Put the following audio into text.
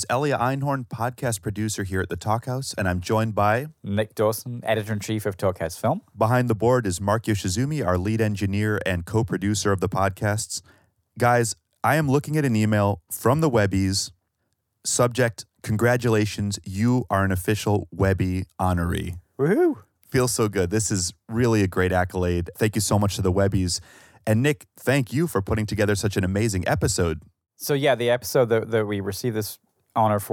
Elia Einhorn, podcast producer here at the Talkhouse, and I'm joined by Nick Dawson, editor in chief of Talkhouse Film. Behind the board is Mark Yoshizumi, our lead engineer and co producer of the podcasts. Guys, I am looking at an email from the Webbies. Subject Congratulations, you are an official Webby honoree. Woohoo! Feels so good. This is really a great accolade. Thank you so much to the Webbies. And Nick, thank you for putting together such an amazing episode. So yeah, the episode that, that we received this honor